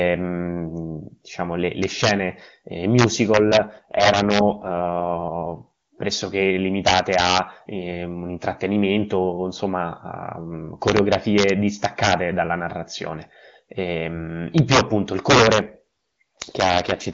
ehm, diciamo, le, le scene eh, musical erano eh, pressoché limitate a eh, un intrattenimento, insomma, a um, coreografie distaccate dalla narrazione. E, ehm, in più, appunto, il colore che ha, che ha